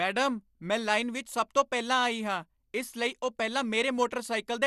madam, ਮੈਂ line ਵਿੱਚ ਸਭ ਤੋਂ ਪਹਿਲਾਂ ਆਈ ਹਾਂ, ਇਸ ਲਈ ਉਹ ਪਹਿਲਾਂ ਮੇਰੇ ਮੋੇਟਰ ਸਾਈਕਲ ਦੇ